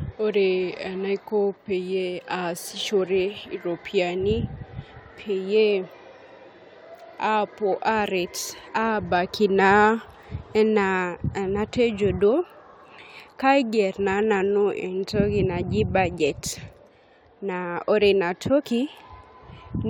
ore enaiko peyie aasishore iropiyiani peyie apuo aret abaiki enaa enatejo duo ,kaiger naa nanu entoki naji budget naa ore inatoki